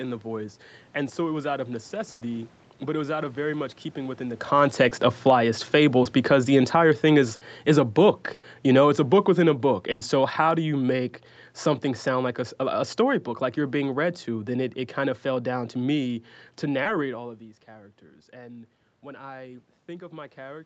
in the voice. And so it was out of necessity but it was out of very much keeping within the context of Flyest Fables because the entire thing is is a book. You know, it's a book within a book. And so, how do you make something sound like a, a storybook, like you're being read to? Then it, it kind of fell down to me to narrate all of these characters. And when I think of my characters,